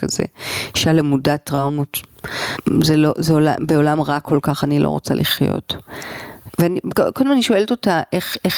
כזה. אישה למודת טראומות. זה לא, זה עולם, בעולם רע כל כך, אני לא רוצה לחיות. וקודם אני שואלת אותה איך, איך